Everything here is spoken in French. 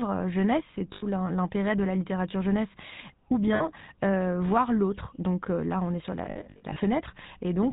livre jeunesse, c'est tout l'intérêt de la littérature jeunesse ou bien voir l'autre. Donc là, on est sur la, fenêtre, et donc